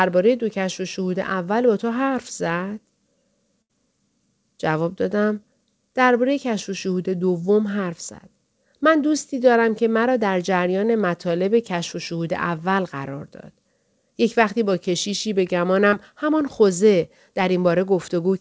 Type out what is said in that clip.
درباره کشف و شهود اول با تو حرف زد؟ جواب دادم درباره کشف و شهود دوم حرف زد. من دوستی دارم که مرا در جریان مطالب کشف و شهود اول قرار داد. یک وقتی با کشیشی به گمانم همان خوزه در این باره گفتگو